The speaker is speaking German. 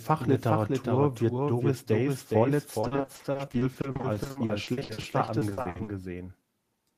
In der Fachliteratur wird Doris Days vorletzter Spielfilm als ihr schlechtester angesehen.